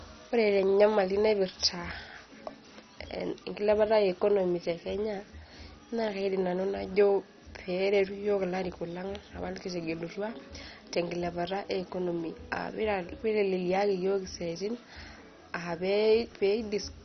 Ore tenyamali naipirta enkilepata economy tekenya naa kaidim nanu najo peretu iyiok ilarikok lang apa nikitegelutua tenkilepata economy aa peiteleleliaki iyiook isiatin aa pee disc,